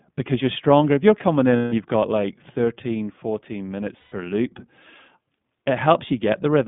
because you're stronger. If you're coming in you've got like 13, 14 minutes per loop, it helps you get the rhythm